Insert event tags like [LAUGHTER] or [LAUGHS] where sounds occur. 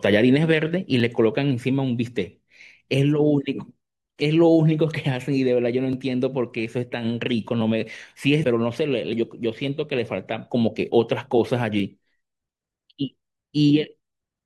tallarines verdes y le colocan encima un bistec. Es lo único. Es lo único que [LAUGHS] hacen y de verdad yo no entiendo por qué eso es tan rico. No me, si es, pero no sé, le- yo, yo siento que le faltan como que otras cosas allí. Y,